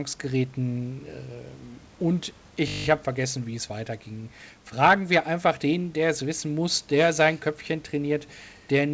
Empfangsgeräten äh, und ich habe vergessen, wie es weiterging. Fragen wir einfach den, der es wissen muss, der sein Köpfchen trainiert, der